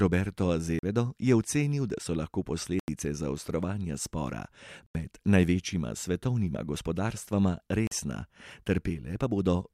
Roberto Azevedo je ocenil, da so lahko posledice zaostrovanja spora med največjima svetovnima gospodarstvoma resna, trpele pa bodo